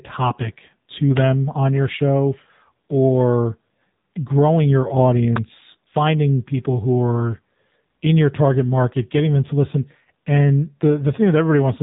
topic to them on your show or growing your audience, finding people who are in your target market, getting them to listen. And the, the thing that everybody wants to